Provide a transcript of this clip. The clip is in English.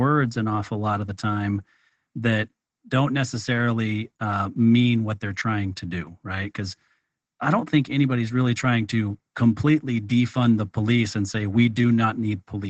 words an awful lot of the time that don't necessarily uh, mean what they're trying to do, right? Because I don't think anybody's really trying to completely defund the police and say we do not need